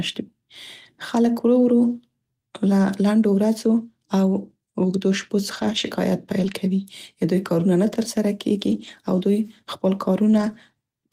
میاشت وي. خلک ورو ورو له لنډو ورځو او اوږدو شپو څخه شکایت پیل کوي. د دوی کارونه نه ترسره کیږي او دوی خپل کارونه